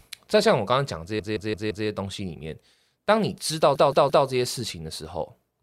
在像我刚刚讲这些东西里面，当你知道这些事情的时候，